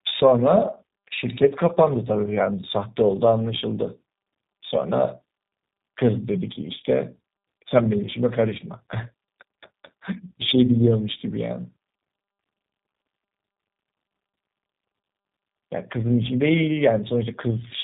Sonra şirket kapandı tabii yani sahte oldu anlaşıldı. Sonra kız dedi ki işte sen benim işime karışma. Bir şey biliyormuş gibi yani. Ya kızın işi değil yani sonuçta kız